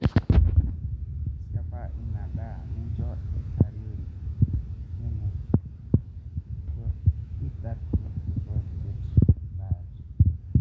Siapa inia ndaa minjoo eitarori